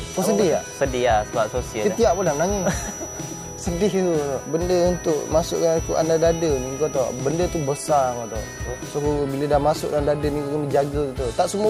Kau sedih oh, tak? Oh, sedih lah sebab sosial. Ketiak lah. pun dah menangis. sedih tu benda untuk masukkan Al-Quran dalam dada ni kau tahu benda tu besar kau tahu so bila dah masuk dalam dada ni kau kena jaga tu tak semua